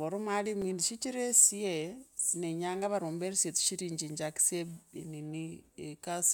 Tsishirinji njakisye nini eekasi